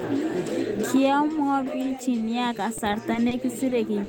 Kiaboiboitchin nea kasarta nekosire,